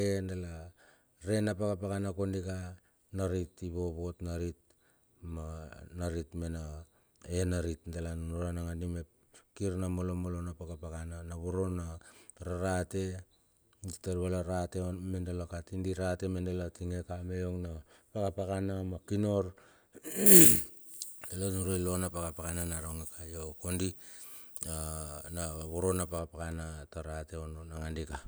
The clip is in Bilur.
ke, dala re kurue pakapakana kondika, narit ivovot narit, narit mena air narit dala ran nakandi mep, kir na molo molo na pakapakana na voro na rarate di tar vala rate me dala kati, di rate me dala atinge ka me yong na pakapakana ma kino la nunure lo na pakapakana naronge ka. Yo kondi na voro na pakapakana tar a rarate onno nagandika.